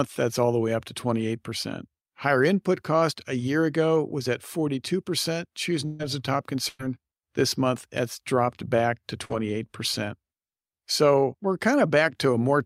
month, that's all the way up to 28%. Higher input cost a year ago was at 42%, choosing that as a top concern. This month, that's dropped back to 28%. So we're kind of back to a more